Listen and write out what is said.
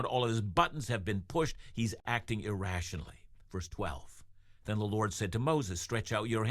All of his buttons have been pushed. He's acting irrationally. Verse 12. Then the Lord said to Moses, Stretch out your